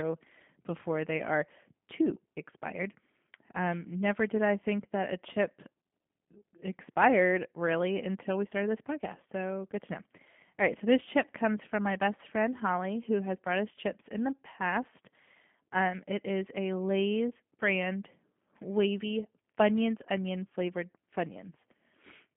before they are too expired. Um, never did I think that a chip expired really until we started this podcast. So good to know. All right, so this chip comes from my best friend Holly, who has brought us chips in the past. Um, it is a Lay's brand wavy Funyuns onion flavored Funyuns.